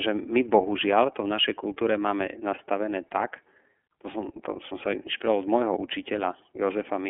my bohužiaľ to v našej kultúre máme nastavené tak, to som, to som sa inšpiroval od môjho učiteľa Jozefa